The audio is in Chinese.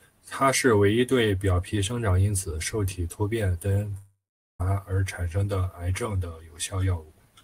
它是唯一对表皮生长因子受体突变跟达而产生的癌症的有效药物。